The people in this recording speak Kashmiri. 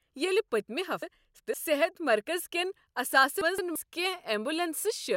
ییٚلہ پٔتمہ ہفتہٕ صحت مرکز کیٚن اثاثن منٛز کیٚنٛہہ ایمبولینسہٕ